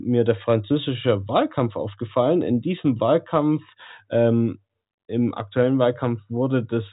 mir der französische Wahlkampf aufgefallen. In diesem Wahlkampf ähm, im aktuellen Wahlkampf wurde das